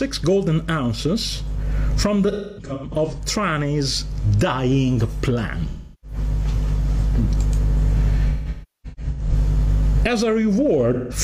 six golden ounces from the income of Trani's dyeing plant. as a reward for